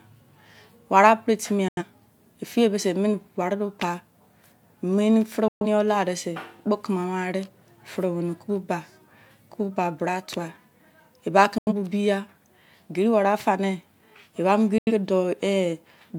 ware pare timiyan, efie bose, emene ware do pa kemu ene fere yor lade si kpomo ekpo keme ama mo are, fere wene okubo ba oku bo bra tuwa. eba keme kpo biya. gerri ware afane, ebamo geri ke dou eh